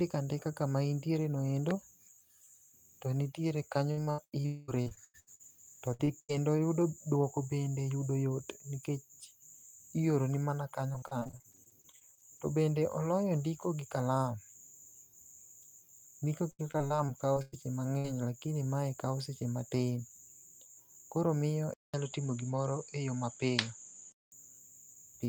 indiko andika kama intiere no endo ,to nitiere kanyo ma iore to dhi kendo yudo dwoko bende yudo yot nikech ioroni mana kanyo kanyo. To bende oloyo ndiko gi kalam. Ndiko gi kalam kawo seche mang'eny lakini mae kawo seche matin. Koro miyo inyalo timo gimoro e yo mapiyo